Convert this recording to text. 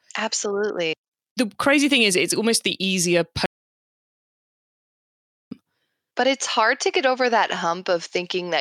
absolutely the crazy thing is, it's almost the easier posts them. But it's hard to get over that hump of thinking that